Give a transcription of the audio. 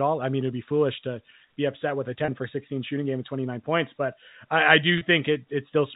all. I mean, it'd be foolish to be upset with a 10 for 16 shooting game and 29 points, but I, I do think it, it still